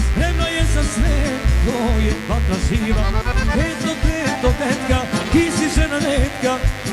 Spremna je za sve, to je vatra živa Eto, peto, tetka, ti si žena netka